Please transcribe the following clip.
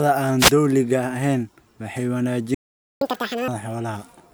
aan dowliga ahayn waxay wanaajin kartaa xanaanada xoolaha.